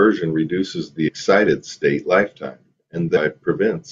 conversion reduces the excited state lifetime, and thereby prevents